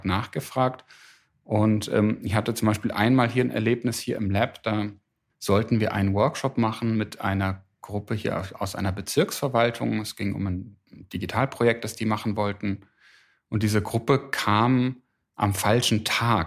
nachgefragt. Und ähm, ich hatte zum Beispiel einmal hier ein Erlebnis hier im Lab, da sollten wir einen Workshop machen mit einer Gruppe hier aus einer Bezirksverwaltung. Es ging um ein Digitalprojekt, das die machen wollten. Und diese Gruppe kam am falschen Tag.